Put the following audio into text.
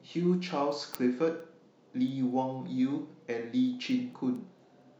Hugh Charles Clifford Lee Wung Yew and Lee Chin Koon